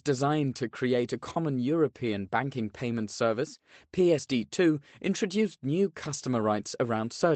designed to create a common European banking payment service, PSD 2 introduced new customer rights around